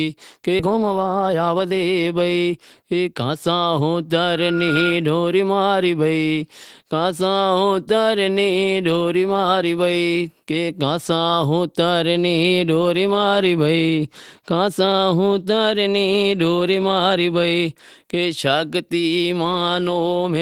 ہتی کہ ماں